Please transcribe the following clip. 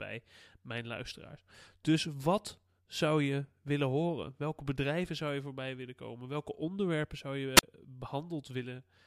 bij mijn luisteraars. Dus wat zou je willen horen? Welke bedrijven zou je voorbij willen komen? Welke onderwerpen zou je eh, behandeld willen